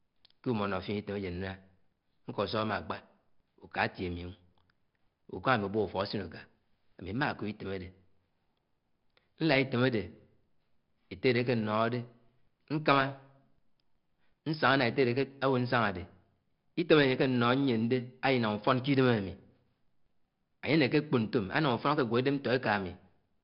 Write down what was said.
ku-ìmó ìñño fíén itém ajén ññánã. nkó usó ámá akpá uká atie am̃í àwùkámádé ùbùp ufok usin ùka. ánú mmá iúop ”itém àdé nlád ”itém adé ette àdé akénòhòdé Ñkámá ñsángá nángá etté adé akẽwõ nsángà adé. Itém anyé ake nnóhó nyiéndé àlinám ùfón ké ìdém àmì añye ànéhé àkpón ntóom ánám ùfón àkégwó ìdém ntó èkámí